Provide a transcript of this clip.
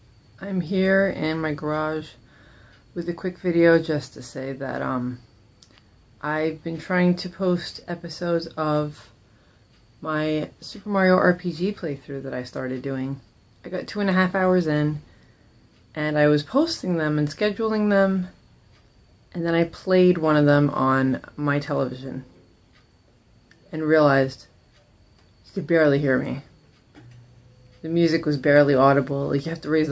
I'm here in my garage with a quick video just to say that um, I've been trying to post episodes of my Super Mario RPG playthrough that I started doing. I got two and a half hours in and I was posting them and scheduling them and then I played one of them on my television and realized you could barely hear me the music was barely audible. Like you have to raise